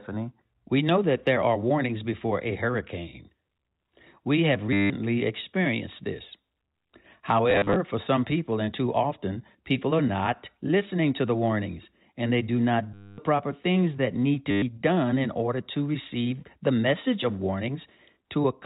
Stephanie. We know that there are warnings before a hurricane. We have recently experienced this. However, for some people, and too often, people are not listening to the warnings and they do not proper things that need to be done in order to receive the message of warnings to